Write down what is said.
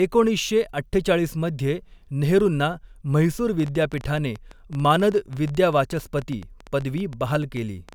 एकोणीसशे अठ्ठेचाळिस मध्ये नेहरूंना म्हैसूर विद्यापीठाने मानद विद्यावाचस्पती पदवी बहाल केली.